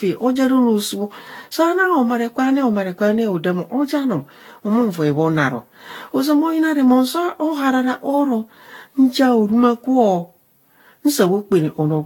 taa oja araa anoo subho homera kwa ni hao dam oja nym humuovoi bho naa ro ozama ayina reman sro harara aro nja haruma kuro. nsaa bho kpana anro